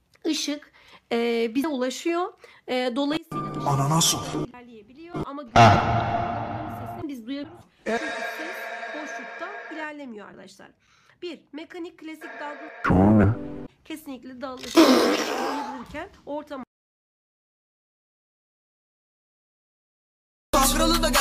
ışık e, bize ulaşıyor. E, dolayısıyla nasıl? ilerleyebiliyor ama sesini biz duyamıyoruz. Çünkü ses boşlukta ilerlemiyor arkadaşlar. Bir, mekanik klasik dalga kesinlikle dağılışken ortama